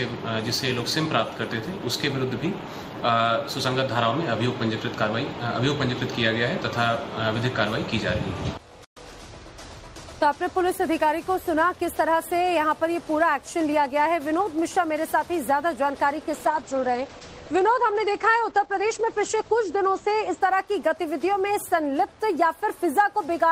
जिसके जिससे लोग सिम प्राप्त करते थे उसके विरुद्ध भी सुसंगत धाराओं में अभियोग पंजीकृत कार्रवाई अभियोग पंजीकृत किया गया है तथा विधिक कार्रवाई की जा रही है तो आपने पुलिस अधिकारी को सुना किस तरह से यहाँ पर ये पूरा एक्शन लिया गया है विनोद मिश्रा मेरे साथ ही ज्यादा जानकारी के साथ जुड़ रहे हैं विनोद हमने देखा है उत्तर प्रदेश में पिछले कुछ दिनों से इस तरह की गतिविधियों में संलिप्त या फिर फिजा को बिगाड़ने